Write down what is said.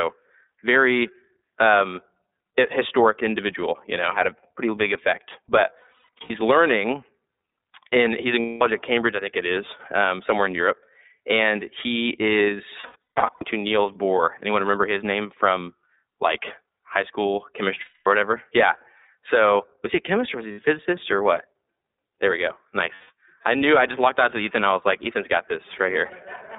very um, historic individual, you know, had a pretty big effect. But he's learning, and he's in college at Cambridge, I think it is, um, somewhere in Europe, and he is talking to Niels Bohr. Anyone remember his name from like high school chemistry whatever? Yeah. So was he a chemist or was he physicist or what? There we go. Nice. I knew I just locked eyes with Ethan. I was like, Ethan's got this right here.